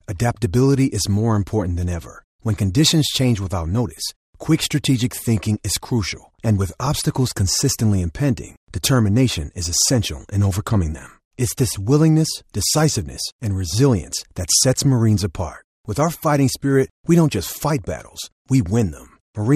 adaptability is more important than ever. When conditions change without notice, quick strategic thinking is crucial, and with obstacles consistently impending, determination is essential in overcoming them. It's this willingness, decisiveness, and resilience that sets Marines apart. With our fighting spirit, we don't just fight battles, we win them. Marines